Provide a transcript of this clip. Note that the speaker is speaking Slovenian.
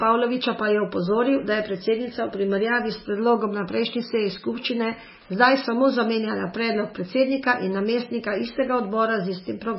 Pavlovića pa je opozoril, da je predsednica v primerjavi s predlogom na prejšnji seji skupščine zdaj samo zamenjala predlog predsednika in namestnika istega odbora z istim